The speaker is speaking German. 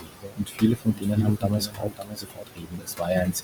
Bewegung und viele von denen haben damals Raubdrucke vertrieben. Das war ja ein